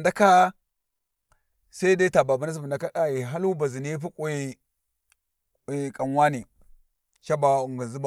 ndaka–sai dai ta babunasi bu ndaka ɗa ai ghi halu baʒiniyi pu kwi kwi ƙan wane ca ba nginʒi ba